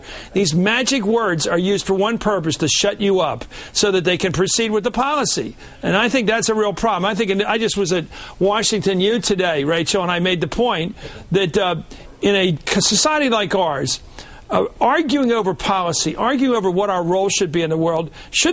These magic words are used for one purpose to shut you up so that they can proceed with the policy. And I think that's a real problem. I think I just was at Washington U today, Rachel, and I made the point that uh, in a society like ours, uh, arguing over policy, arguing over what our role should be in the world, shouldn't